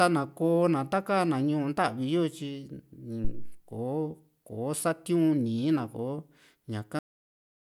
na kò´o na taka na ñuu ntavi yo tyi kò´o kò´o satiu´n nii na kò´o ñaka